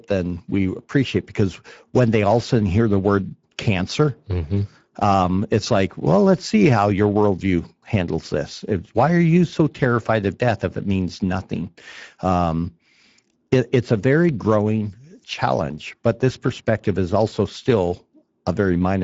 than we appreciate because when they all of a sudden hear the word cancer, mm-hmm. um, it's like, well, let's see how your worldview handles this. It, why are you so terrified of death if it means nothing? Um, it, it's a very growing challenge, but this perspective is also still a very minor